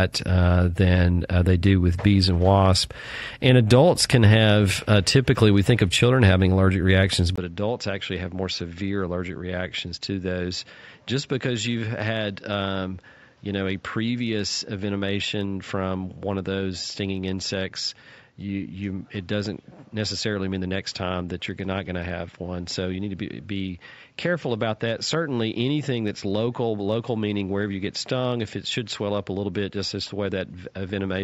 uh, than uh, they do with bees and wasps. And adults can have, uh, typically, we think of children having allergic reactions, but adults actually have more severe allergic reactions to those just because you've had. Um, you know, a previous venomation from one of those stinging insects you you it doesn't necessarily mean the next time that you're not going to have one. So you need to be be careful about that. Certainly, anything that's local, local meaning wherever you get stung, if it should swell up a little bit, just as the way that uh, venomation